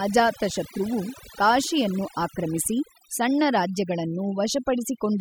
ಅಜಾತಶತ್ರುವು ಕಾಶಿಯನ್ನು ಆಕ್ರಮಿಸಿ ಸಣ್ಣ ರಾಜ್ಯಗಳನ್ನು ವಶಪಡಿಸಿಕೊಂಡರು.